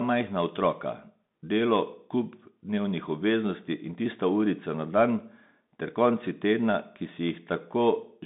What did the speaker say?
majhna otroka, delo, kup dnevnih obveznosti in tista urica na dan ter konci tedna, ki si jih tako